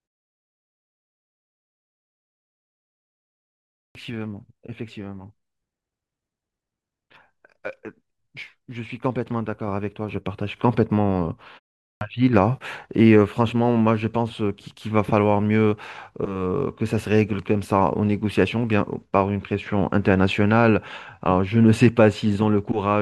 Effectivement, effectivement. Euh, Je suis complètement d'accord avec toi, je partage complètement euh, avis là. Et euh, franchement, moi je pense euh, qu'il qu'il va falloir mieux euh, que ça se règle comme ça en négociation, bien par une pression internationale. Alors je ne sais pas s'ils ont le courage,